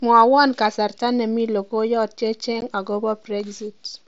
mwowon kasarta nemi logoyot checheng agobo brexit